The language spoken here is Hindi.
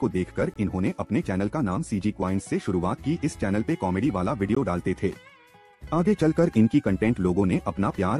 को देखकर इन्होंने अपने चैनल का नाम सीजी क्वाइंस से शुरुआत की इस चैनल पे कॉमेडी वाला वीडियो डालते थे आगे चलकर इनकी कंटेंट लोगों ने अपना प्यार